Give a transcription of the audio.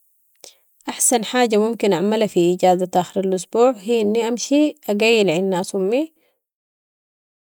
احسن حاجة ممكن اعملها في اجازة اخر الاسبوع هي اني امشي اقيل عند ناس امي و اقضي معاهم